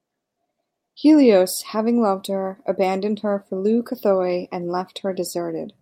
Helios, having loved her, abandoned her for Leucothoe and left her deserted.